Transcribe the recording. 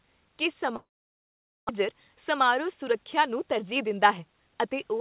ਕਿ ਸਮਾਰੋਹ ਮੈਨੇਜਰ ਸਮਾਰੋਹ ਸੁਰੱਖਿਆ ਨੂੰ ਤਰਜੀਹ ਦਿੰਦਾ ਹੈ ਅਤੇ